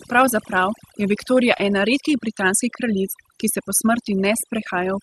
Pravzaprav je Viktorija ena redkih britanskih kraljic, ki se po smrti ne sprehaja